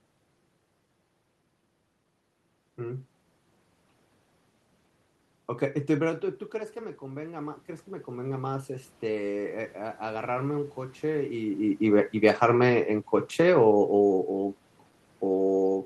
Mm, Ok, este, pero ¿tú, tú crees que me convenga más, crees que me convenga más este, eh, a- agarrarme un coche y, y- y vi- y viajarme en coche o, o- o- o